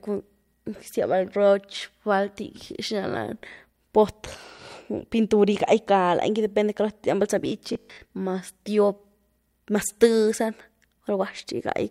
rzýa val broch, valty gy ¿xina lani? Bot pintur gygá gycaa lany gy, depende calooty nany val na za bítxy, maz tiop, maz tëby zany val gwaxty gygá